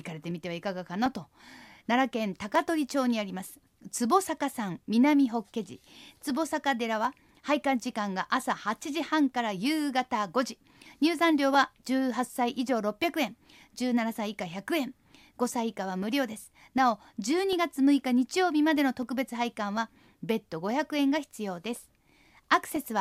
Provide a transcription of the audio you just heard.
かれてみてはいかがかなと奈良県高取町にあります坪坂山南ホッケ寺坪坂寺は拝観時間が朝8時半から夕方5時入山料は18歳以上600円17歳以下100円5歳以下は無料ですなお12月6日日曜日までの特別拝観は別途500円が必要ですアクセス